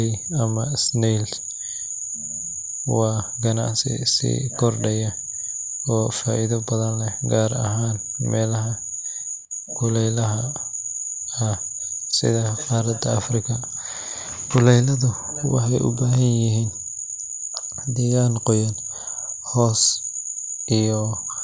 ama snail waa ganacsi sii kordhaya oo faa’iido badan leh, gaar ahaan meelaha kuleylaha sida qaaradda Afrika. Qoolleydu waxay u baahan yihiin deegaan qoyan, hoos iyo